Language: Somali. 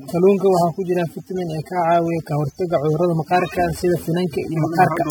Kalluunka waxaa ku jira fiitamiin e ka caawiya ka hortagga cudurrada maqaarka sida finanka iyo maqaarka.